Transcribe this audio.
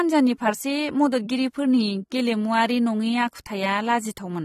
हान्जानि फारसे मददगिरिफोरनि गेलेमुआरि नङि आखुथाया लाजिथावमोन!